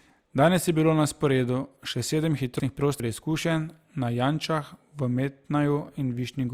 Danes je bilo na sporedu še sedem hitrostnih preizkušenj na Jančah, v Metnaju in Višnji